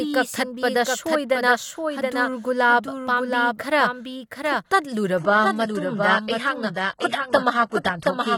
ꯁꯤꯡꯕꯤ ꯀꯛꯊꯠꯄꯗ ꯁꯣꯏꯗꯅ ꯑꯗꯨꯔꯒꯨꯂꯥꯞ ꯄꯥꯝꯕꯤ ꯈꯔ ꯐꯨꯛꯇꯠꯂꯨꯔꯕ ꯃꯇꯨꯡꯗ ꯑꯩꯍꯥꯛꯅ ꯈꯨꯗꯛꯇ ꯃꯍꯥꯛꯄꯨ ꯇꯥꯟꯊꯣꯛꯈꯤ꯫